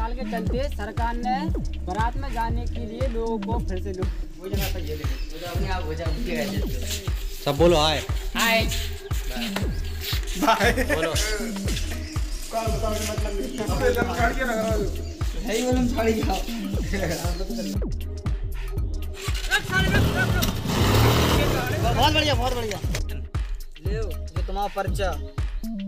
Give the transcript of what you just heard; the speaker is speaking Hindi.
काल के चलते सरकार ने बारात में जाने के लिए लोगों को फिर से सब बोलो हाय हाय बाय बोलो मतलब बहुत बढ़िया बहुत बढ़िया जमा पर्चा